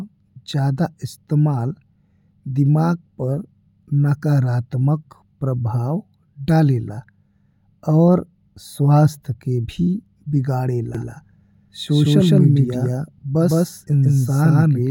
ज्यादा इस्तेमाल दिमाग पर नकारात्मक प्रभाव डाले ला। और स्वास्थ्य के भी बिगाड़ेला सोशल मीडिया बस इंसान के